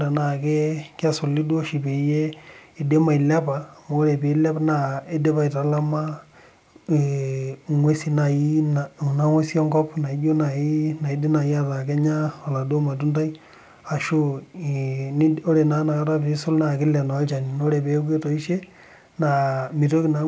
kesuli oshi peyie edim ailepa amu ore pidip ailepa edipa aitalama eng'usi naaji Kuna ng'uesi enkop naijio naaji naidim naaji meeta keenya oladuo matundai arashu ore enakata pisul naa kilep olchani neeku oree peeku etoishe naa mitoki naa